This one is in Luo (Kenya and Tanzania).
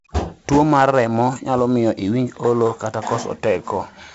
Tuwo mar remo nyalo miyo iwinj olo kata koso teko.